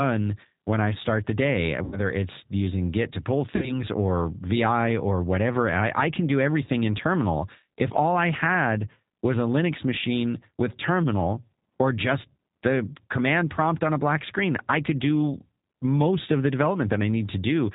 run when I start the day, whether it's using Git to pull things or VI or whatever. And I, I can do everything in terminal. If all I had was a Linux machine with terminal, or just the command prompt on a black screen. I could do most of the development that I need to do,